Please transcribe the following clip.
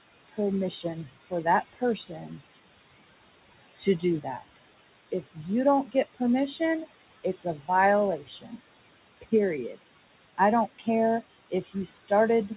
permission for that person to do that. If you don't get permission, it's a violation, period. I don't care if you started